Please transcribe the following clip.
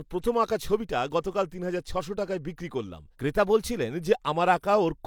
প্রথম আঁকা ছবিটা গতকাল তিন হাজার ছশো টাকায় বিক্রি করলাম। ক্রেতা বলছিলেন যে আমার আঁকা ওঁর